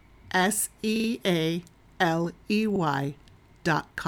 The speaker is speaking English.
S E A L E Y dot